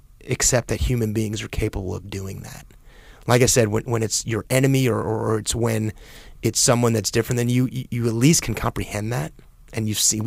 accept that human beings are capable of doing that. Like I said, when when it's your enemy or or, or it's when it's someone that's different than you, you, you at least can comprehend that, and you've seen